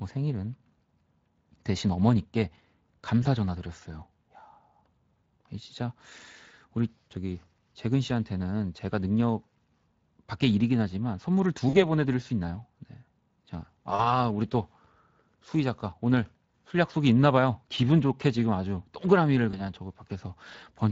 뭐 생일은. 대신 어머니께 감사 전화 드렸어요. 야. 이 진짜 우리 저기 재근 씨한테는 제가 능력 밖에 일이긴 하지만 선물을 두 개 보내드릴 수 있나요? 네. 자, 아 우리 또 수희 작가 오늘 술 약속이 있나 봐요. 기분 좋게 지금 아주 동그라미를 그냥 저거 밖에서 번쩍